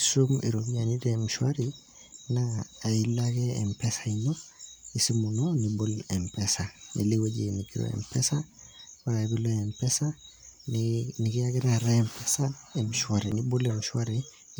nishum iropiyani te emshwari naa ailoake empesa ino, esimu nibol empesa nilo ewueji neigero empesa kore ake pilo empesa nii nikiaki taata empesa mshwari nibol emshwari